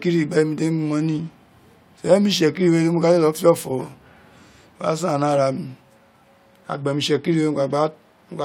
itsekin demi mon ni teni emon itsekiri we mo ka fiọfọ ro o ka san ni ara mo. agba mu itsekiri we ownu a